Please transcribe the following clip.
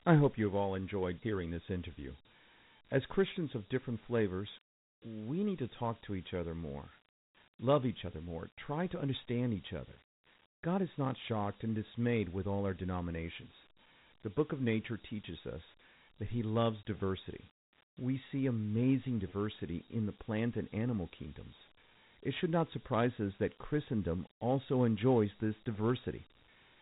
I hope you have all enjoyed hearing this interview. As Christians of different flavors, we need to talk to each other more, love each other more, try to understand each other. God is not shocked and dismayed with all our denominations. The book of nature teaches us that He loves diversity. We see amazing diversity in the plant and animal kingdoms. It should not surprise us that Christendom also enjoys this diversity.